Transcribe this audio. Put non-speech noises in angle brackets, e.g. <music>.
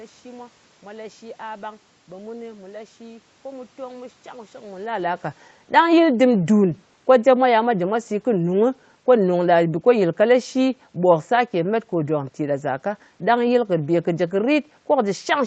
nkalashi mwa, mwa lashi a ɓang. Ko mu tong ɓe shangshɨk mun lalāka. Ɗang yɨl dɨm dùn. Jep mwa yal mwa sīt kɨ nungɨ. Ko nùng ɗa <hesitation> ko yɨl kalashi ɓok sake met ko kò dòk nti ɗa zàka. Ɗang yɨl kɨ bè kɨ jɨ kɨ rit, ko kɨ̀ jɨ shangshɨk